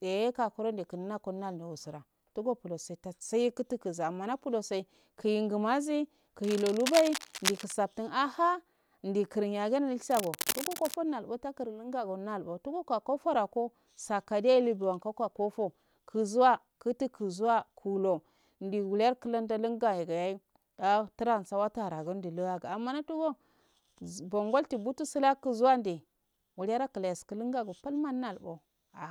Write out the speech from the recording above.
Kuse kakuro nekura kunna ndo usura tugo pulose tasai kutu kuzan mana pulose kuyinga maze kilolo lubou adiliki saftin ahci adokurunyagi nyil sabo to go kofo nago ta kurun nunga nalbo togo kofo rako sakadaiyaye wburanko kakafo kuzuwa kutu kuzuwa kulo ndiwale kulondo lingaye daye turan sawarataye gundu loyahe amma togo bongol ku butu sulak zuwande wuliyara kulaska lungago palmal nalbo